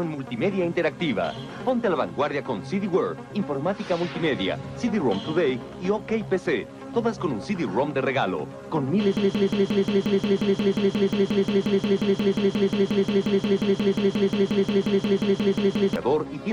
en multimedia interactiva. Ponte a la vanguardia con CD World, Informática Multimedia, CD-ROM Today y OKPC. Todas con un CD-ROM de regalo, con miles voceador y